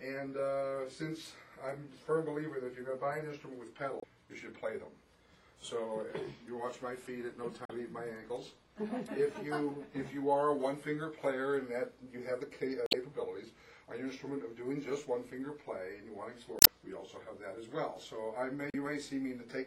And uh, since I'm a firm believer that if you're going to buy an instrument with pedals, you should play them. So you watch my feet at no time leave my ankles if you if you are a one finger player and that you have the ca- uh, capabilities on your instrument of doing just one finger play and you want to explore we also have that as well. So I may you may see me to take